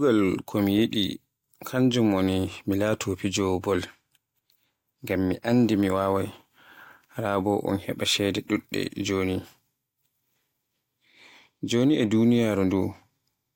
kugaal ko mi yiɗi kanjum woni mi laato fijowo bol, ngam mi anndi mi waawai. Raa bo un heɓaa ceede ɗuɗɗe joni. Joni e duniyaaru ndu